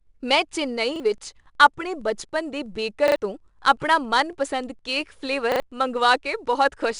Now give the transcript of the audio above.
ਮੈਂ ਚੇਨੱਈ ਵਿੱਚ ਆਪਣੇ ਬਚਪਨ ਦੇ ਬੇਕਰ ਤੋਂ ਆਪਣਾ ਮਨਪਸੰਦ ਕੇਕ ਫ਼ਲੇਵਰ ਮੰਗਵਾ ਕੇ ਬਹੁਤ ਖੁਸ਼